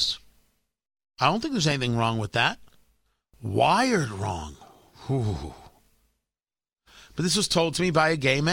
I don't think there's anything wrong with that. Wired wrong. Ooh. But this was told to me by a gay